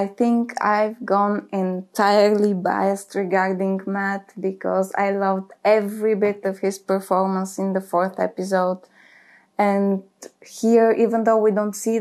think I've gone entirely biased regarding Mat because I loved every bit of his performance in the fourth episode. And here, even though we don't see